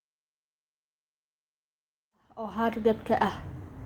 Maraq digaagu waa dawo dabiici ah oo hargabka ah.